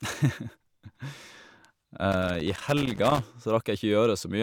I helga så rakk jeg ikke gjøre så